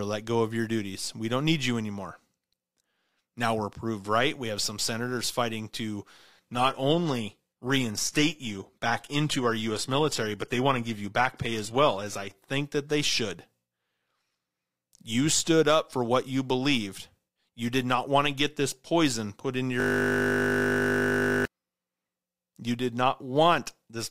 let go of your duties. We don't need you anymore. Now we're proved right. We have some senators fighting to not only reinstate you back into our U.S. military, but they want to give you back pay as well, as I think that they should. You stood up for what you believed. You did not want to get this poison put into your You did not want this